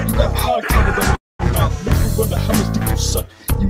You got hard covered on your mouth. Makes me wonder how much deep you suck. You